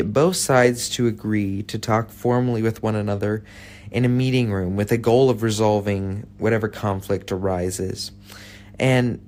get both sides to agree to talk formally with one another in a meeting room with a goal of resolving whatever conflict arises. And